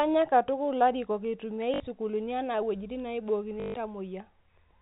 Etanya katukul ilarikok eiitumiai sukuulini enaa wuejitin naibookini iltamuayia